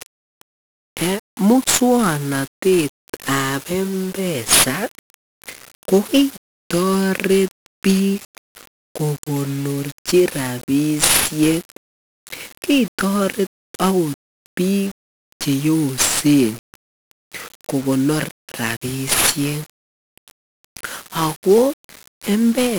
Muswoknotetab mpesa ko kitoret biik kokonorchi rabishek, kitoret akot biik cheyosen kokonor rabishek ak ko